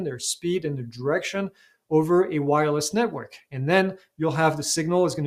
their speed, and their direction over a wireless network. And then you'll have the signal is going to